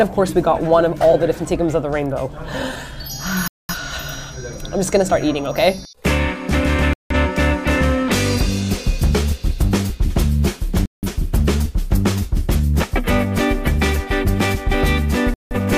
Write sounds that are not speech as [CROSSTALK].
of course, we got one of all the different twigims of the rainbow. [SIGHS] I'm just gonna start eating, okay?